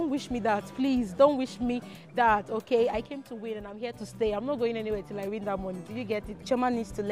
wish me that, please, don't wish me that, okay? I came to win and I'm here to stay. I'm not going anywhere till I win that money. Do you get it? Chema needs to